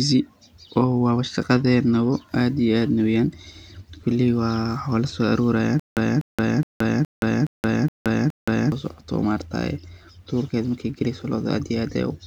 easy wa shaqatheyna aad iyo aad weeyan wali wayso aroorayan socotoh, oo maaragtay duurkeet margat kaeeysoh aad Aya